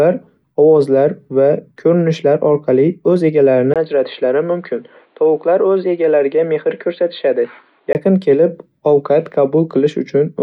Ular ovozlar va ko'rinishlar orqali o'z egalarini ajratishlari mumkin. Tovuqlar o'z egalariga mehr ko'rsatishadi yaqin kelib ovqat qabul qilish uchun